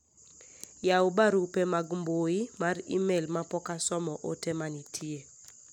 yawu barupe mag mbui mar email ma pok asomo ote manitie